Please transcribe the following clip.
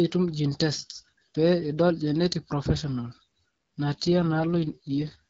itum GeneTests pee idol genetic professional naatiiienalo iyie.